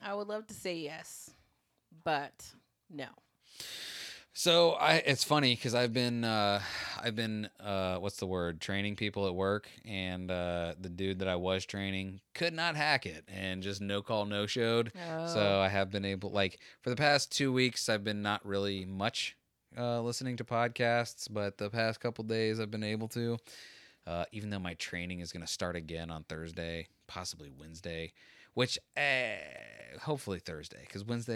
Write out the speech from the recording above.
I would love to say yes, but no. So I, it's funny because I've been, uh, I've been, uh, what's the word? Training people at work, and uh, the dude that I was training could not hack it, and just no call, no showed. Oh. So I have been able, like, for the past two weeks, I've been not really much uh, listening to podcasts, but the past couple days, I've been able to. Uh, even though my training is going to start again on Thursday, possibly Wednesday, which eh, hopefully Thursday, because Wednesday